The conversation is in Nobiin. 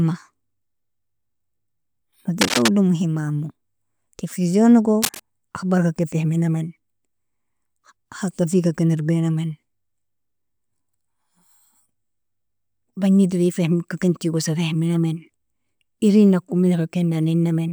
mazika udog mohimamo tilfisyonlog akhbarka ken fehminamen haslafika ken irbinamen banjidari fehmika ken tigosa fehminamen irinakom maleka ken nalinamen